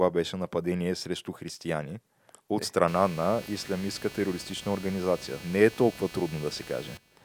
беше нападение срещу християни от е. страна на исламистска терористична организация. Не е толкова трудно да се каже.